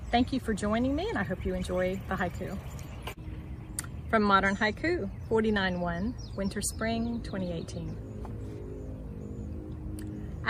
thank you for joining me and I hope you enjoy the haiku. From Modern Haiku, 49-1, Winter Spring, 2018.